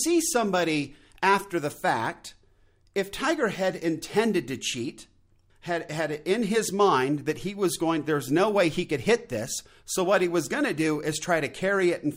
see somebody after the fact, if Tiger had intended to cheat, had had it in his mind that he was going there's no way he could hit this so what he was going to do is try to carry it and